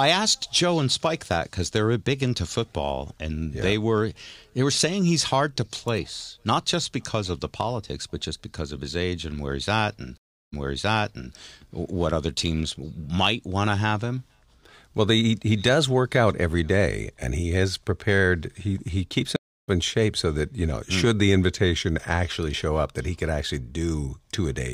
I asked Joe and Spike that because they're big into football, and yeah. they were they were saying he's hard to place, not just because of the politics, but just because of his age and where he's at, and what other teams might want to have him. Well, the, he does work out every day, and he has prepared. He he keeps in shape so that you know, mm. should the invitation actually show up, that he could actually do two a days